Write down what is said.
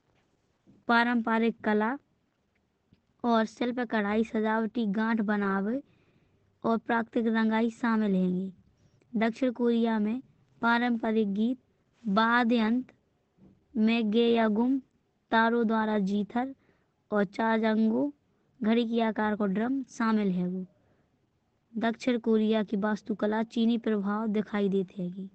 पारंपरिक कला। और शिल्पकला सजावटी गाँठें बनवाना और प्राकृतिक रंगाई शामिल है। दक्षिण कोरिया में पारंपरिक गीत वाद्य यंत्र में गायकों द्वारा जीथल। और चारजंगो घड़ी के आकार का ड्रम शामिल है। दक्षिण कोरिया की वास्तुकला चीनी प्रभाव दिखायी देता है।